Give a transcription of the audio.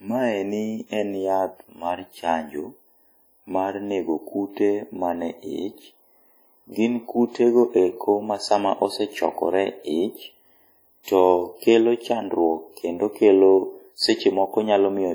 Maeni eni en yath mar chanjo mar nego kute mane ich. Gin kutego eko ma sama osechokore e ich, to kelo chandruok kendo kelo seche moko nyalo miyo